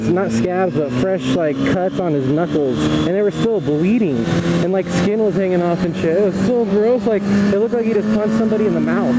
not scabs, but fresh like cuts on his knuckles. And they were still bleeding. And like skin was hanging off and shit. It was so gross. Like it looked like he just punched somebody in the mouth